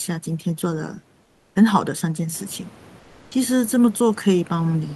下今天做了很好的三件事情。其实这么做可以帮你